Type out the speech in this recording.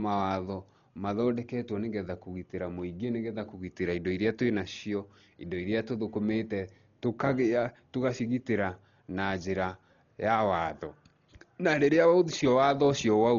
mawatho mathondeketwo nĩgetha kũgitĩra mũingĩ, nĩgetha kũgitĩra indo iria twĩna cio, indo iria tũthũkũmĩte, tũkagĩa, tũgacigitĩra na njĩra ya watho. Na rĩrĩa ũcio watho ũcio